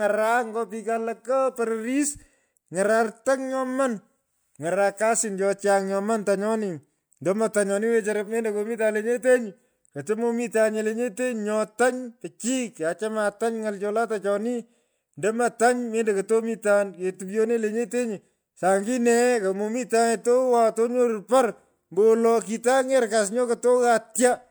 kiny’arak. nyo piko alaka pororis. ng’arak tany nyoman. ng’araka kasin cho chang nyoman tany. Ndomo tanyoni wechara. koto momitanye lenyetenyi. Nyo tany pichiy kyacham tany ny’al cholata choni. Ndomo tany mendo kotomitan ketopyone lenyetenyi. saaingine yee komomitanye towan tonyoru parr. ambowolo kito anyer kasi nyo kotoghan tya.